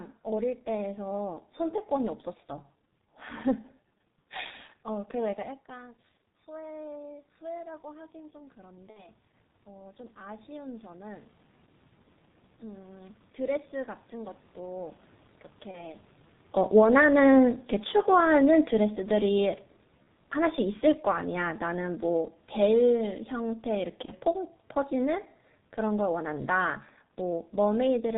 어릴 때에서 선택권이 없었어. 어, 그래서 내가 약간 후회, 후회라고 하긴 좀 그런데, 어, 좀 아쉬운 점은, 음, 드레스 같은 것도 이렇게, 어, 원하는, 이렇게 추구하는 드레스들이 하나씩 있을 거 아니야. 나는 뭐, 벨 형태 이렇게 퐁 퍼지는 그런 걸 원한다. 뭐, 머메이드를